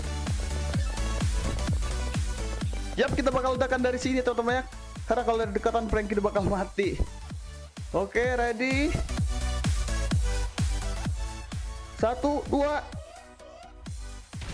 Yap, kita bakal ledakan dari sini teman-teman ya. Karena kalau dari dekatan Frankie bakal mati. Oke, okay, ready? Satu, dua.